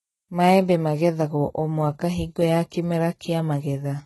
Maembe magethagwo o mũaka hingo ya kĩmera kĩa magetha